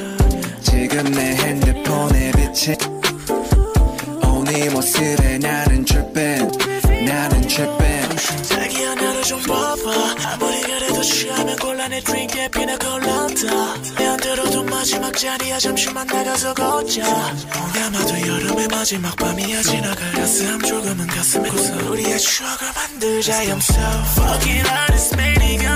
지금 내 핸드폰에 비친 오니 모습에 나는 트립 나는 트립 좀 봐봐 아무리 그래도 취하면 곤란해 drink 에 피나 걸렀다 맘에 안 들어도 마지막 자리야 잠시만 나가서 걷자 아마도 여름의 마지막 밤이야 지나갈 가슴 조금은 가슴에 담고서 우리의 추억을 만들자 I'm so fucking honest man 이